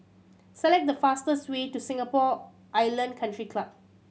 select the fastest way to Singapore Island Country Club